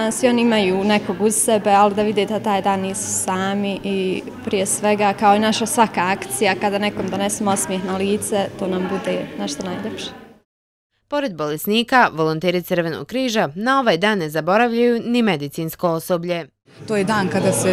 svi oni imaju nekog uz sebe, ali da vidite taj dan nisu sami i prije svega kao i naša svaka akcija kada nekom donesemo osmijeh na lice, to nam bude nešto najljepše. Pored bolesnika, volonteri Crvenog križa na ovaj dan ne zaboravljaju ni medicinsko osoblje. To je dan kada se